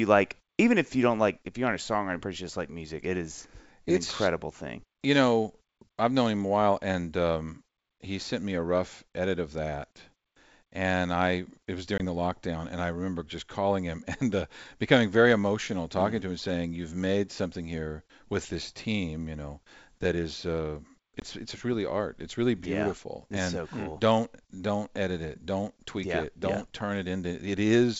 you like, even if you don't like, if you aren't a songwriter, but just like music, it is an it's, incredible thing. You know, I've known him a while, and um, he sent me a rough edit of that. And I, it was during the lockdown, and I remember just calling him and uh, becoming very emotional, talking mm-hmm. to him, saying, "You've made something here with this team, you know, that is." Uh, it's it's really art. It's really beautiful. Yeah, it's and so cool. Don't don't edit it. Don't tweak yeah, it. Don't yeah. turn it into it is